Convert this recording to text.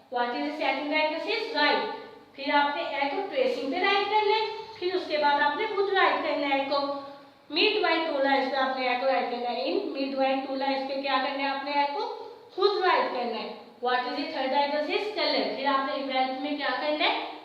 what is the second second axis right फिर आपने A को ट्रेसिंग पे राइट करना है फिर उसके बाद आपने खुद राइट करना है को मिड वाइट टूला इस पे आपने को राइट करना है इन मिड वाइट टूला इस पे क्या करना है आपने को खुद राइट करना है what is a third items is colour फिर आपने इवेंट में क्या करना है